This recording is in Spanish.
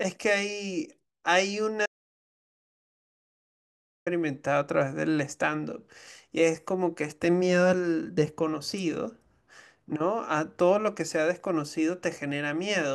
Es que hay, hay una experimentado a través del stand-up, y es como que este miedo al desconocido, ¿no? A todo lo que sea desconocido te genera miedo